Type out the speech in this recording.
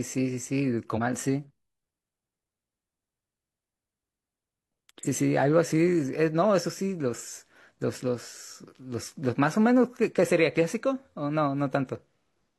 sí, sí, sí. Comal, sí. sí, sí. Algo así. eh, no, eso sí, los, los, los, los, los más o menos, ¿qué, qué sería? ¿Clásico? O no, no tanto.